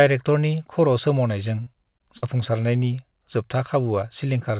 डायरेक्टरनि खर' सोमावनायजों जाफुंसारनायनि जोबथा खाबुआ सिलिंखार